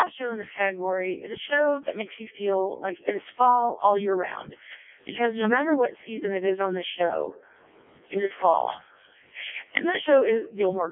last show in this category is a show that makes you feel like it is fall all year round. Because no matter what season it is on the show, it is fall. and that show is Gilmore